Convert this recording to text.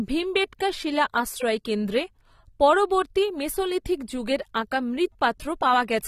ভীমবেটকা শিলা আশ্রয়কেন্দ্রে পরবর্তী মেসোলিথিক যুগের আঁকা মৃৎপাত্র পাওয়া গেছে।